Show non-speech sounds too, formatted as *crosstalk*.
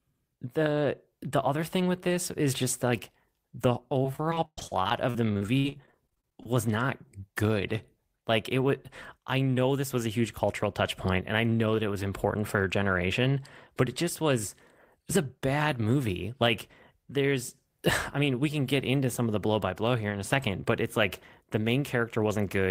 the the other thing with this is just like the overall plot of the movie was not good. Like it would I know this was a huge cultural touch point and I know that it was important for a generation, but it just was it was a bad movie. Like there's *sighs* I mean, we can get into some of the blow by blow here in a second, but it's like the main character wasn't good.